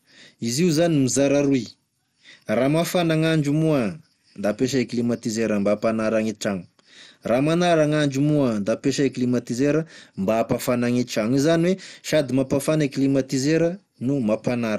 izy io zany mizara roy, raha mafana gn'andro moa da ampiasay e climatiseur mba hampanara gne tragno, raha manara gn'andro moa da ampiasay e climatiseur mba hampafana gne tragno, izany oe sady mampafana e climatiseur no mampanara